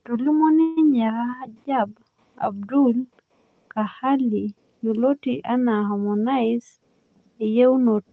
Etolimuo ninye Rajab Abdul Kahali yioloti anaa Harmonize eyiunoto